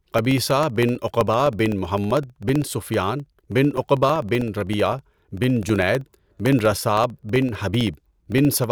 قبیصہ بن عُقبَہ بن محمد بن سفیان بن عُقبَہ بن رَبیعہ بن جنید بن رثاب بن حبیب بن